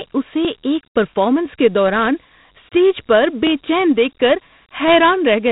اسے ایک پرفارمنس کے دوران اسٹیج پر بے چین دیکھ کر حیران رہ